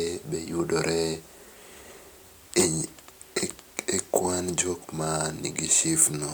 yudore e kwan jok man gi shif no